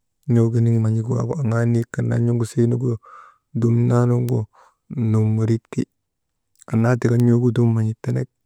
n̰uginiŋ man̰ik wagu aŋaa niyek kan naa n̰ugusii nugu dumnaanugu nommorikti. Annaa tika n̰ugu dum man̰ik tenek